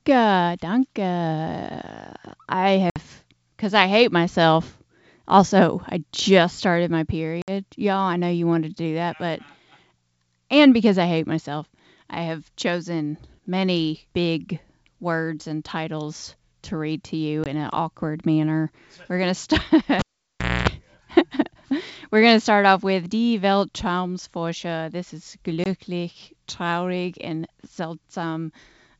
Danke, danke. I have because I hate myself. Also, I just started my period. Y'all, I know you wanted to do that, but, and because I hate myself, I have chosen many big words and titles to read to you in an awkward manner. We're going to start, we're going to start off with Die Welt Traumsforscher. This is glücklich, traurig, and seltsam.